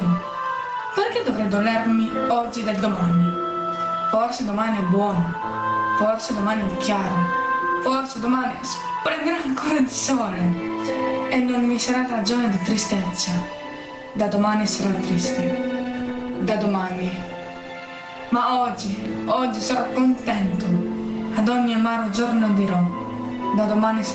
Perché dovrei dolermi oggi del domani? Forse domani è buono. Forse domani è chiaro. Forse domani splenderà ancora il sole. E non mi sarà ragione di tristezza. Da domani sarà triste. Da domani. Ma oggi, oggi sarò contento. Ad ogni amaro giorno dirò, da domani sarà